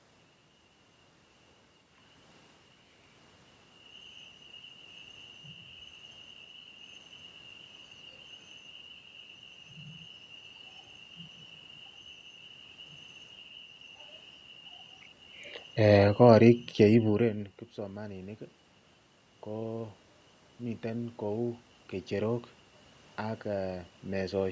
Korik cheiburen kipsomaninik ko miten kouu kecherok ak mesoshek